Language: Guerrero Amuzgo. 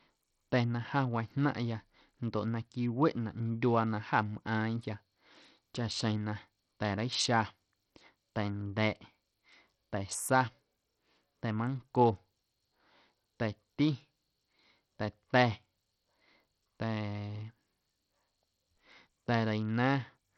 Ta̱ na ja wijnaⁿꞌya ndoꞌ na quiweꞌnaꞌ ndyuaa na jâ mꞌaaⁿyâ chaꞌxjeⁿ na ta̱reixa, ta̱nda̱ꞌ, ta̱sa, ta̱manco, ta̱ti, ta̱ta̱, ta̱, ta̱reina,